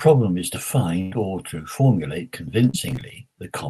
problem is to find, or to formulate, convincingly, the